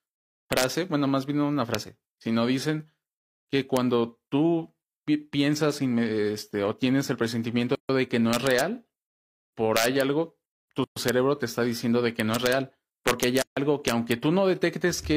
frase, bueno, más bien una frase, sino dicen que cuando tú piensas este, o tienes el presentimiento de que no es real, por ahí algo, tu cerebro te está diciendo de que no es real, porque hay algo que aunque tú no detectes que